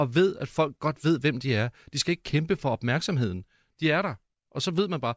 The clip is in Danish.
og ved, at folk godt ved, hvem de er. De skal ikke kæmpe for opmærksomheden. De er der. Og så ved man bare,